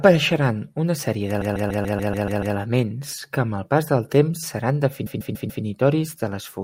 Apareixeran una sèrie d'elements que amb el pas del temps seran definitoris de les